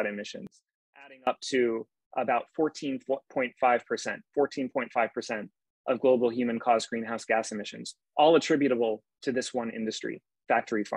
emissions, adding up to about 14.5%, 14.5% of global human caused greenhouse gas emissions, all attributable to this one industry, factory